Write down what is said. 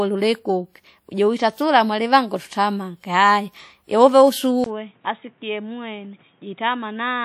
ulukuki, ujuwita tsura mulivangusu tutamake haya! iuve usuguwe hasa ikiemwene, jitama